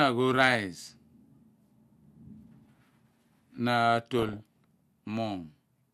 aghu rice na aatol muum